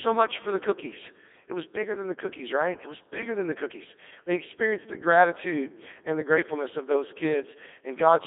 so much for the cookies. It was bigger than the cookies, right? It was bigger than the cookies. They experienced the gratitude and the gratefulness of those kids, and God's